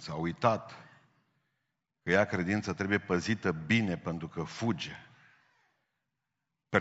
au uitat că ea credință trebuie păzită bine pentru că fuge.